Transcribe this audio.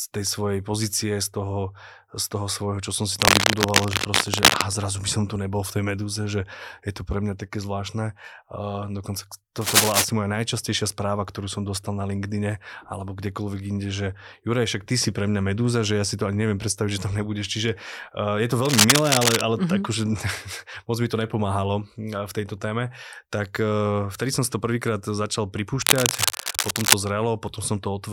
tej svojej pozície, z toho, z toho svojho, čo som si tam vybudoval, že proste, že aha, zrazu by som tu nebol v tej medúze, že je to pre mňa také zvláštne. Uh, dokonca toto bola asi moja najčastejšia správa, ktorú som dostal na LinkedIne alebo kdekoľvek inde, že Juraj, však ty si pre mňa medúza, že ja si to ani neviem predstaviť, že tam nebudeš. Čiže uh, je to veľmi milé, ale, ale mm-hmm. tak už moc mi to nepomáhalo e, v tejto téme. Tak uh, vtedy som si to prvýkrát začal pripúšťať, potom to zrelo, potom som to